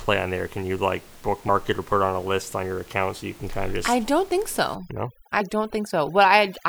to play on there, can you like bookmark it or put it on a list on your account so you can kind of just? I don't think so. No, I don't think so. Well, I